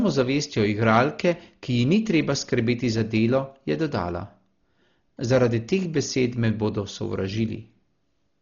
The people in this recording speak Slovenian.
samozavestjo igralke, ki ji ni treba skrbeti za delo, je dodala: "Zaradi teh besed me bodo sovražili ...